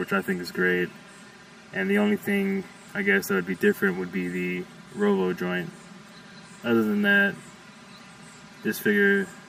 which I think is great. And the only thing I guess that would be different would be the robo joint. Other than that, this figure